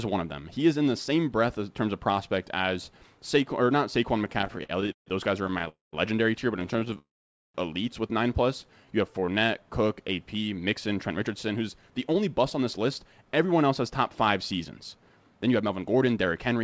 is one of them. He is in the same breath in terms of prospect as Saquon, or not Saquon McCaffrey Elliott. Those guys are in my legendary tier, but in terms of elites with nine plus, you have Fournette, Cook, AP, Mixon, Trent Richardson, who's the only bust on this list. Everyone else has top five seasons. Then you have Melvin Gordon, Derrick Henry,